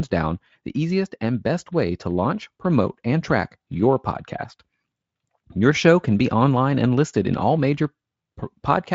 down the easiest and best way to launch, promote, and track your podcast. Your show can be online and listed in all major p- podcast